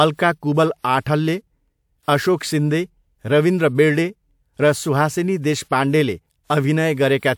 अल्का कुबल आठल्ये, अशोक सिन्दे, रविन्द्र बेर्डे र सुहासिनी देशपाण्डेले अभिनय गरेका